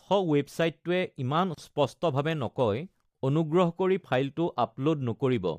ৱেবছাইটটোৱে ইমান স্পষ্টভাৱে নকয়, অনুগ্ৰহ কৰি ফাইলটো আপলোড নকৰিব।